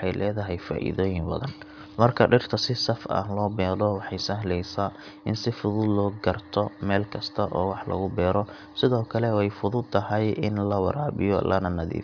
waxay leedahay faa’iidooyin badan. Marka dhirta si saf ah loo beero waxay sahlaysaa in si fudud loo garto meel kasta oo wax lagu beero, sidoo kale way fududahay in la waraabiyo lana nadiifiyo.